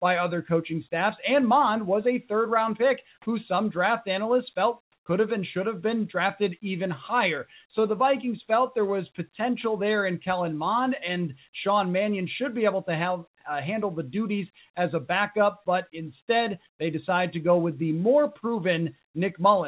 by other coaching staffs, and Mond was a third round pick who some draft analysts felt could have and should have been drafted even higher. So the Vikings felt there was potential there in Kellen Mond, and Sean Mannion should be able to have, uh, handle the duties as a backup, but instead they decide to go with the more proven Nick Mullens